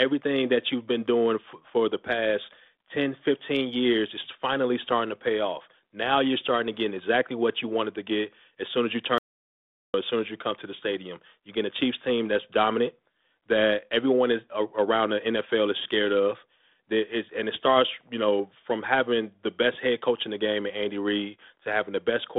everything that you've been doing f- for the past 10, 15 years is finally starting to pay off. Now you're starting to get exactly what you wanted to get as soon as you turn or as soon as you come to the stadium. You get a Chiefs team that's dominant, that everyone is around the NFL is scared of. Is, and it starts, you know, from having the best head coach in the game in Andy Reid to having the best